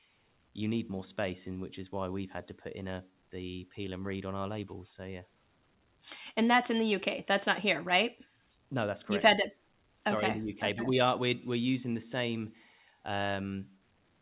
You need more space, in which is why we've had to put in a the peel and read on our labels. So yeah. And that's in the UK. That's not here, right? No, that's correct. You've had to. Sorry, okay. the UK, okay. but we are we're we're using the same um,